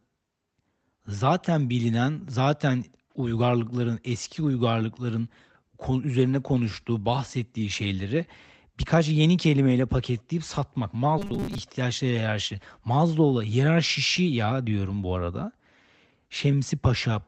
zaten bilinen, zaten uygarlıkların, eski uygarlıkların üzerine konuştuğu, bahsettiği şeyleri birkaç yeni kelimeyle paketleyip satmak. Maslow'un ihtiyaçları hiyerarşi. Maslow'la hiyerarşişi ya diyorum bu arada. Şemsi Paşa